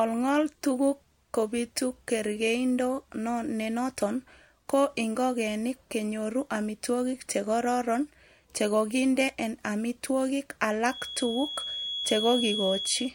Ingingolngol tuguk kobitu kergeindo nenoton ko ingogenik konyoru amitwogik che kororon che kokinde en amitwogik alak tuguk chekokikochi.